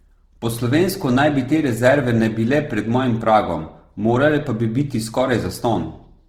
Po slovensko naj bi te rezerve ne bile pred mojim pragom, morale pa bi biti skoraj zastonj.